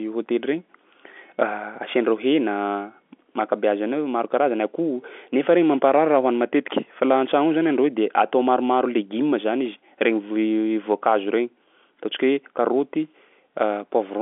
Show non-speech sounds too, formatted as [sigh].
hôtely regny: [hesitation] asiandreo hena ma- ankabeazany ao maro karazany ny akoho. Nefa regny mamparary raha hoany matetiky fa laha an-tragno ao zany andrahoy atao maromaro legima zany izy. Regny vo- [hesitation] voankazo regny ataontsika hoe karaoty, [hesitation] poivron,